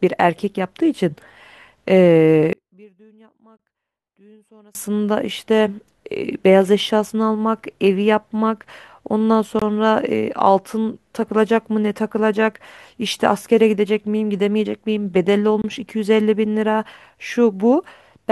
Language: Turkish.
bir erkek yaptığı için Eee, bir düğün yapmak, düğün sonrasında işte e, beyaz eşyasını almak, evi yapmak, ondan sonra e, altın takılacak mı, ne takılacak, işte askere gidecek miyim, gidemeyecek miyim, bedelli olmuş 250 bin lira, şu bu.